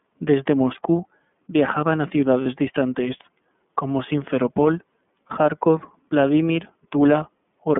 Desde Moscú viajaban a ciudades distantes, como Simferopol, Járkov, Vladímir, Tula o